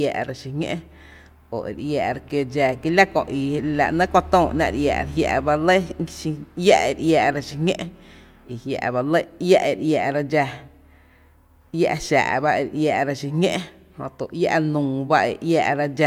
iäära xi ñó’ o ere iää’ra kió dxáá kí lá kö ii, la ´’nɇ kö töö ‘nⱥ’ ere iää’ra jia’ bá lɇ iä’ e re iää’ra xi ñó’, i jia’ ba lɇ iä’ ere iäá’ra dxáá, iä’ xⱥⱥ’ ba ere iⱥⱥ’ ra xiñó’, jötu iä’ nuu ba ere iää’ra dxⱥⱥ.